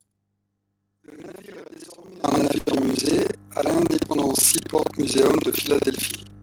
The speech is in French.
Le navire est désormais un navire musée à l'Independence Seaport Museum de Philadelphie.